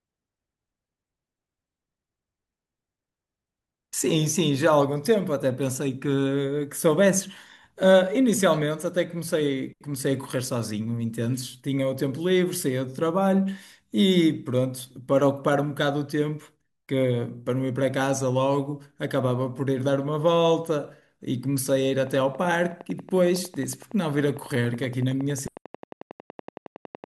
Sim, sim, já há algum tempo, até pensei que, que soubesses. Ah, inicialmente até comecei, comecei a correr sozinho, entendes? Tinha o tempo livre, saía do trabalho e pronto, para ocupar um bocado o tempo, que para não ir para casa logo, acabava por ir dar uma volta e comecei a ir até ao parque e depois disse, por que não vir a correr, que aqui na minha cidade